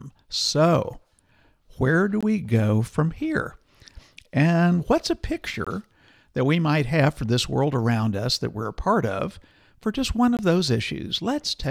So, where do we go from here? And what's a picture that we might have for this world around us that we're a part of for just one of those issues? Let's